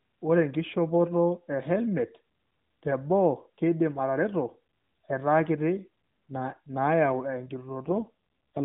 ore enkishopoto ehelmet teboo keidim atareto aitaakiti inaayau enkirutoto